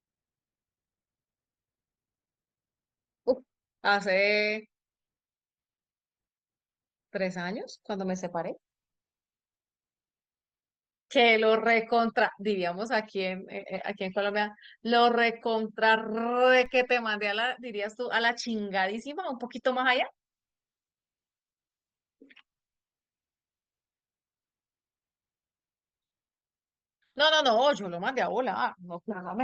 uf, hace tres años cuando me separé, que lo recontra, diríamos aquí en, eh, eh, aquí en Colombia, lo recontra re que te mandé a la, dirías tú, a la chingadísima, un poquito más allá. No, no, no, yo lo mandé a volar, no, claramente.